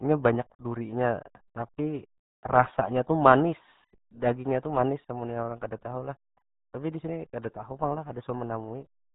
inya banyak durinya, tapi rasanya tu manis. Dagingnya tu manis amunnya urang kada tahu lah. Tapi di sini kada tahu lah, kada suah menamui.